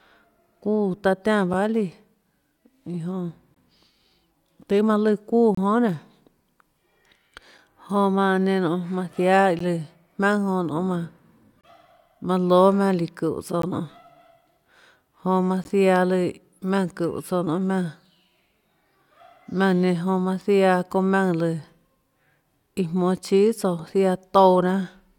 çuúã taã tiánã bahâ líã tøê manã lùã çuúã jonã guiohà nénå jonã manã nenã nonê manã jiáâ lùã jmaønâ jonã nonê manã manã lóâ maùnã líã çúhå tsouã nonê jonã manã ziaã lùã maùnã çuhå tsouã nonê maùnã maùnã nenã jonã manã ziaã çounã maùnã lùã iã jmonå chíâ guiohà tsouã ziaã touã jnanâ ziaã tsouã çúhå tsouã guiohà nonê jmaønâ jonã jmaønâ manã çuúã guiohà nonê iã nenã jonã ziaã çuhå tsouã